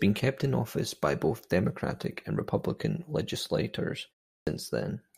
been kept in office by both Democratic and Republican legislatures since then.